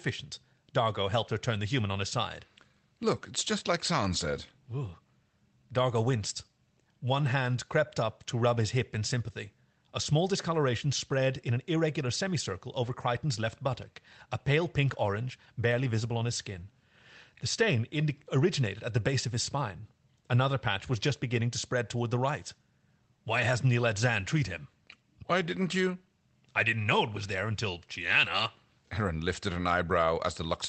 efficient. Dargo helped her turn the human on his side. Look, it's just like Zhaan said. Ooh. Dargo winced. One hand crept up to rub his hip in sympathy. A small discoloration spread in an irregular semicircle over Crichton's left buttock, a pale pink orange, barely visible on his skin. The stain originated at the base of his spine. Another patch was just beginning to spread toward the right. Why hasn't he let Zhaan treat him? Why didn't you? I didn't know it was there until Chiana. Aeryn lifted an eyebrow as the Luxan